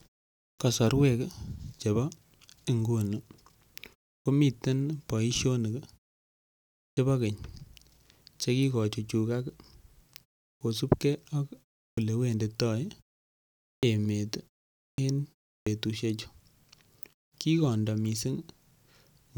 Kasarwek chebo nguni komiten boisiionik chebo keny che kigochuchugak kosibge ak ole wenditoi emet en betusheju. Kigondo mising